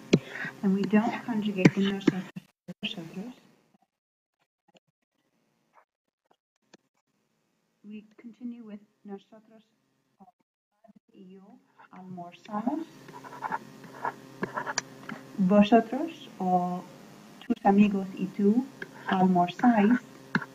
and we don't conjugate the nosotros, nosotros. We continue with nosotros y yo almorzamos. Vosotros o amigos y tú almorzáis